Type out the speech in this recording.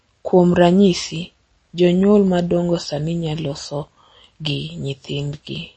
Kuom ranyisi, jonyuol madongo sani nyalo loso gi nyithindgi